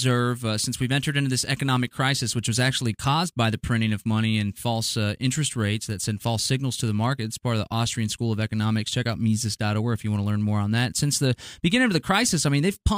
Reserve. Uh, since we've entered into this economic crisis, which was actually caused by the printing of money and false uh, interest rates that send false signals to the market, it's part of the Austrian School of Economics. Check out Mises.org if you want to learn more on that. Since the beginning of the crisis, I mean, they've